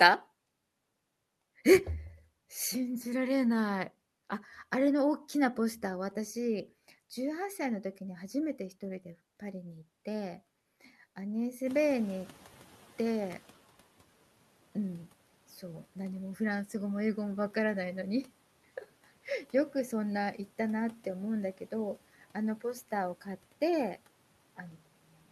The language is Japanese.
た信じられないああれの大きなポスターを私18歳の時に初めて一人でパリに行ってアニスベーに行ってうんそう何もフランス語も英語もわからないのに よくそんな言ったなって思うんだけどあのポスターを買ってあのー